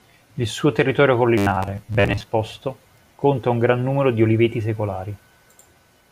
Il suo territorio collinare, ben esposto, conta un gran numero di Oliveti secolari.